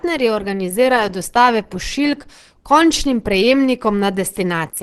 Partnerji organizirajo dostave pošiljk končnim prejemnikom na destinacijah.